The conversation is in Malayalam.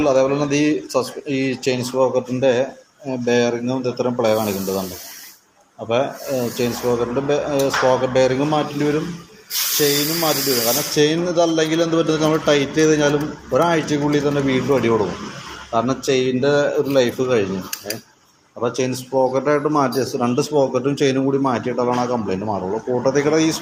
അതേപോലെ തന്നെ ഈ സസ്പെ ഈ ചെയിൻ സ്പോക്കറ്റിൻ്റെ ബെയറിങ്ങും ഇത്തരം പ്ലേ കാണിക്കേണ്ടതുണ്ട് അപ്പോൾ ചെയിൻ സ്പോക്കറിൻ്റെ സ്പോക്കറ്റ് ബെയറിങ്ങും മാറ്റേണ്ടി വരും ചെയിനും മാറ്റേണ്ടി വരും കാരണം ചെയിൻ ഇതല്ലെങ്കിൽ എന്ത് പറ്റുന്നത് നമ്മൾ ടൈറ്റ് ചെയ്ത് കഴിഞ്ഞാലും ഒരാഴ്ചക്കുള്ളിൽ തന്നെ വീണ്ടും അടി കൊടുക്കും കാരണം ചെയിനിൻ്റെ ഒരു ലൈഫ് കഴിഞ്ഞു അപ്പോൾ ചെയിൻ സ്പോക്കറ്റായിട്ട് മാറ്റി രണ്ട് സ്പോക്കറ്റും ചെയിനും കൂടി മാറ്റിയിട്ടാണ് ആ കംപ്ലയിൻറ്റ് മാറുള്ളൂ കൂട്ടത്തിൽ ഈ